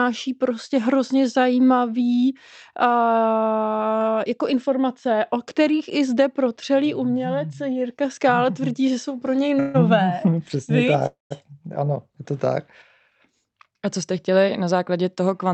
přináší prostě hrozně zajímavý uh, jako informace, o kterých i zde protřelý umělec Jirka Skála tvrdí, že jsou pro něj nové. Přesně Víš? tak, ano, je to tak. A co jste chtěli na základě toho